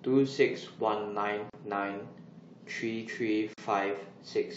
two six one nine nine three three five six